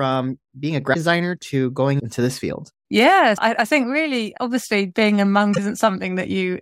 from being a graphic designer to going into this field? Yes, I, I think really, obviously, being a monk isn't something that you